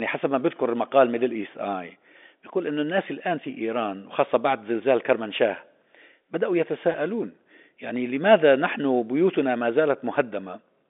حسب ما بذكر مقال ميدل ايست اي بيقول انه الناس الان في ايران وخاصه بعد زلزال كرمنشاه بداوا يتساءلون يعني لماذا نحن بيوتنا ما زالت مهدمه